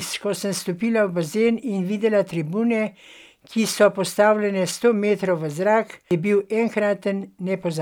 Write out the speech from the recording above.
ko sem stopila v bazen in videla tribune, ki so postavljene sto metrov v zrak, je bil enkraten, nepozaben.